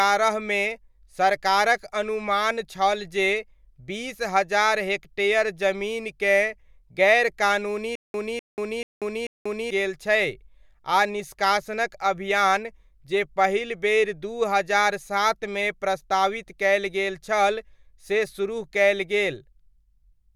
एगारहमे सरकारक अनुमान छल जे बीस हजार हेक्टेयर जमीनकेँ गैरकानूनी गेल छै आ निष्कासनक अभियान जे पहिल बेरि दू हजार सातमे प्रस्तावित कयल गेल छल से सुरुह कयल गेल।